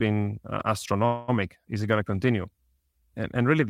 been uh, astronomical. Is it going to continue? And, and really, the